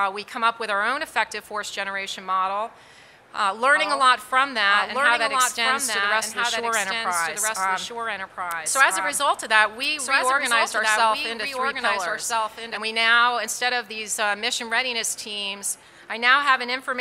we come up with our own effective force generation model, uh, learning a lot from that and how that extends to the rest of the shore enterprise. Um, so as a result of that, we reorganized ourselves into three pillars. And we now, instead of these uh, mission readiness teams, I now have an